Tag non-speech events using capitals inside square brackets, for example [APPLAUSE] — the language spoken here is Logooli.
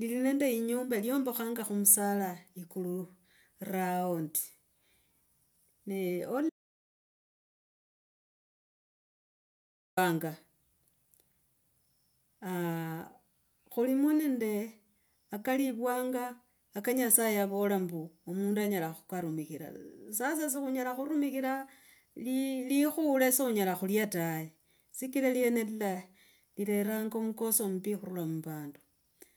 Lili nende inyumba lyombakhanga khumusula, ikulu roundi. Ne olola kalivwanga, aah khulimo nende akalipwanga aka nyasaye yavola mbu, mundu anyola khurarumikhira, [HESITATION] sasa sikhunyela khurumikhira. Li- likhule sonyola khulia tawe, sikia lienela la likerango omukoso ombi khurula muvandu,